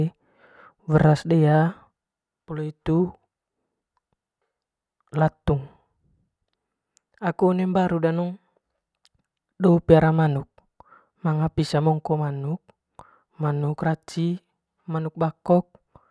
weras dea latung aku one mbaru danong do peliara manuk manga oisa mongko manuk manuk raci manuk bakok